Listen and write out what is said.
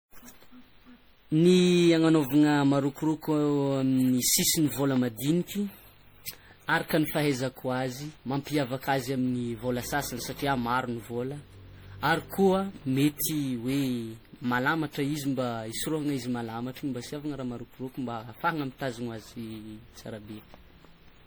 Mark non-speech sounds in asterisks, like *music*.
*noise* Ny *hesitation* agnanaovagna marôkorôko *hesitation* amin'ny sisin'ny vaola madiniky *noise* araka ny fahaizako azy mampiavaka azy amin'ny vaola sasany satria maro ny vaola, ary koa mety *hesitation* hoe malamatra izy mba isoraohagna izy malamatra igny mba siavagna raha marôkorôko mba hafahagna mitazogno azy tsarabe.